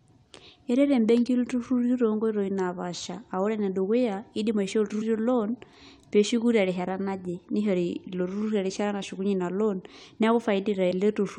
Eret mbenkii ilturruri tonkoiti naapaasha aa ore enedukuya iidim aishoo ilturruri loan pee eshuku terishata naje, nishori ilo turrur erishata nashukunyie ina loan neeku ifaidike ele turur